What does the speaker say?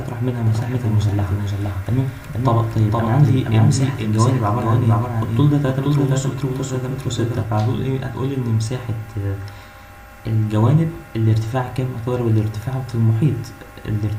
هطرح منها مساحه المسلحه تمام طب طيب انا عندي مساحه الجوانب عباره عن ايه الطول ده 3 متر ونص والطول ده 3 متر و6 فهتقول ايه هتقول ان مساحه الجوانب الارتفاع كام هتضرب الارتفاع في المحيط